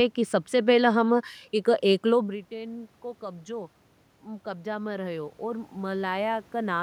है कि सबसे पहले हम एकलो ब्रिटेन को कब्जा में रहो और मलाया का नाम